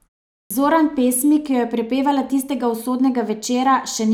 Zoran pesmi, ki jo je prepevala tistega usodnega večera, še